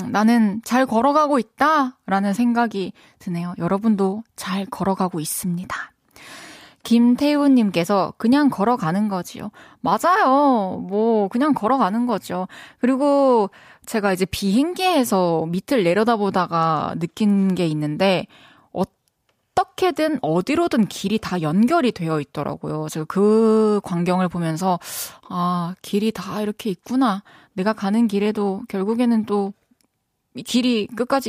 나는 잘 걸어가고 있다! 라는 생각이 드네요. 여러분도 잘 걸어가고 있습니다. 김태훈님께서 그냥 걸어가는 거지요. 맞아요. 뭐, 그냥 걸어가는 거죠. 그리고 제가 이제 비행기에서 밑을 내려다 보다가 느낀 게 있는데, 어떻게든 어디로든 길이 다 연결이 되어 있더라고요. 제가 그 광경을 보면서, 아, 길이 다 이렇게 있구나. 내가 가는 길에도 결국에는 또 길이 끝까지